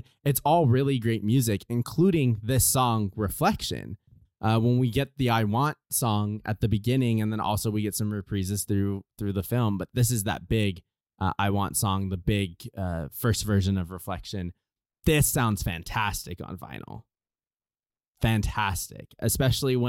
it's all really great music, including this song Reflection, uh, when we get the I Want song at the beginning, and then also we get some reprises through through the film. But this is that big uh, I Want song, the big uh, first version of Reflection. This sounds fantastic on vinyl. Fantastic, especially